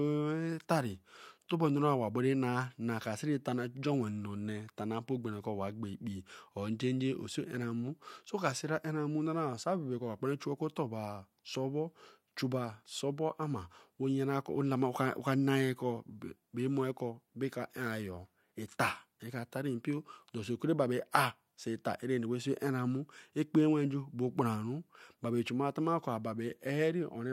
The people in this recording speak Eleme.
etari tobo enu ra bo ra na nna ka siri Jon wen nennee tana mpo ko oba bo ekpii, njenje asi arenmu, Sira erenmu nara ска кparen chu oku otor bai soi obo chuba soi bo amai benakor baka eneye eta eta rinpio. Da so kwere ba bae re ar areni see aramu ekpenwenju bay Kparun babere atap chuma kor earin un